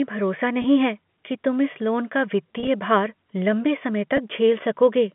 भरोसा नहीं है कि तुम इस लोन का वित्तीय भार लंबे समय तक झेल सकोगे।